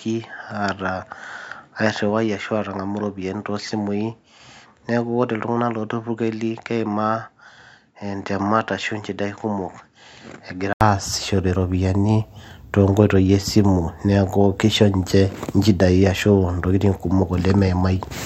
ataa airriwai ashu atang'amu iropiyiani toosimui neeku ore iltung'anak lotii irpurkeli keimaa intemat ashu inchidai kumok egira asishore iropiani toonkoitoi esimu neeku kisho ninche nchidai ashu intokitin kumok oleng meimai.